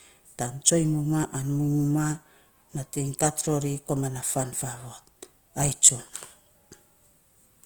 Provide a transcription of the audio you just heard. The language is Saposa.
Tan tsoiny mumua an muiny mumua nating kat rori koman na fan faavot, ai tsun.